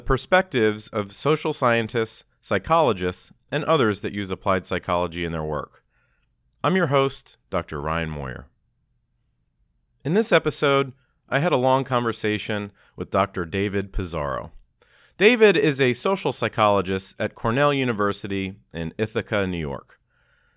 perspectives of social scientists, psychologists, and others that use applied psychology in their work. I'm your host, Dr. Ryan Moyer. In this episode, I had a long conversation with Dr. David Pizarro. David is a social psychologist at Cornell University in Ithaca, New York.